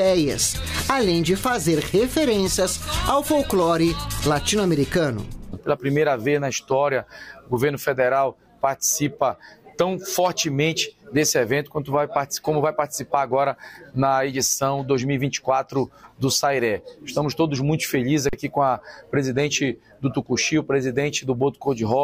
europeias, além de fazer referências ao folclore latino-americano. Pela primeira vez na história, o governo federal participa tão fortemente desse evento, quanto vai, como vai participar agora na edição 2024 do Sairé. Estamos todos muito felizes aqui com a presidente do Tucuxi, o presidente do Boto Cor-de-Rosa,